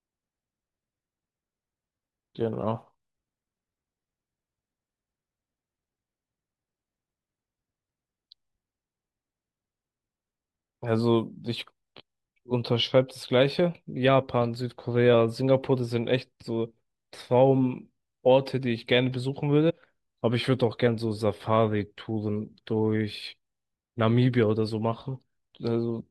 Genau. Also ich unterschreibt das Gleiche. Japan, Südkorea, Singapur, das sind echt so Traumorte, die ich gerne besuchen würde. Aber ich würde auch gerne so Safari-Touren durch Namibia oder so machen. Also